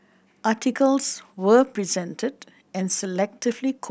articles were presented and selectively